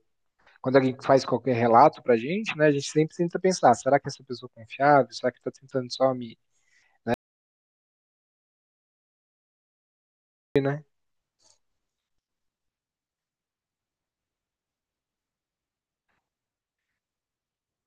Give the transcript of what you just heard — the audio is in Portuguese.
quando alguém faz qualquer relato pra gente, né? A gente sempre tenta pensar, será que essa pessoa é confiável? Será que tá tentando só me, né? né?